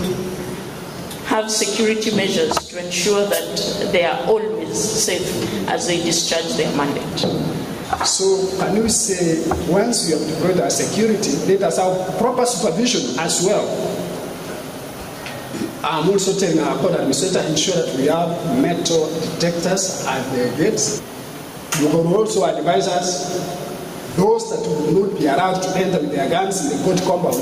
have security measures to ensure that they are always safe as they discharge their mandate. So can you say, once you have deployed our security, let us have proper supervision as well. I'm also telling our court administrator, ensure that we have metal detectors at the gates. You can also advise us, those that will not be allowed to enter with their guns in the court compound